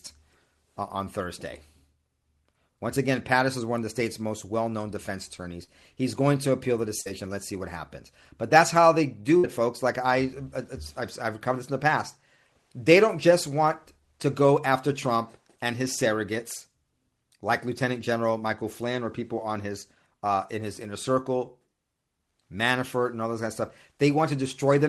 uh, on Thursday. Once again, Pattis is one of the state's most well known defense attorneys. He's going to appeal the decision. Let's see what happens. But that's how they do it, folks. Like I, I've, covered this in the past. They don't just want to go after Trump and his surrogates, like Lieutenant General Michael Flynn or people on his uh, in his inner circle, Manafort and all those kind of stuff. They want to destroy them